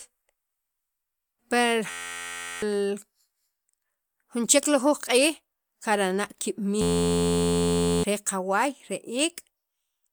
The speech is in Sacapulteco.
pe jun chek lujuuj q'iij kirb'ana' kiib' mil re qawaay re iik'